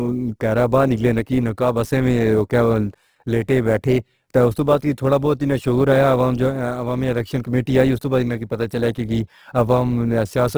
کہرہ باہر نکلے ناں کیہڑا نہ کیا بس وچ کیا لیٹے بیٹھے تے اُس توں بعد تھوڑا بہت شہر ہے عوامی الیکشن کمیٹی آئی اس وقت ناں کہ پتہ چلے کہ عوام نے سیاست